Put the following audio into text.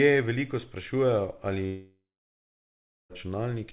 veliko sprašujejo, ali računalnik,